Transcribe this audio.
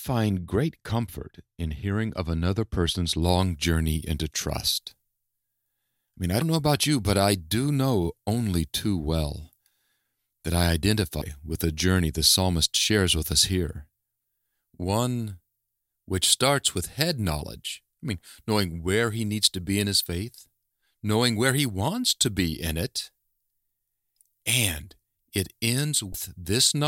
find great comfort in hearing of another person's long journey into trust? I mean, I don't know about you, but I do know only too well that I identify with the journey the psalmist shares with us here. One which starts with head knowledge, I mean, knowing where he needs to be in his faith, knowing where he wants to be in it, and it ends with this